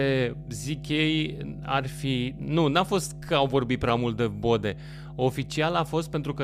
zic ei ar fi... Nu, n-a fost că au vorbit prea mult de bode. Oficial a fost pentru că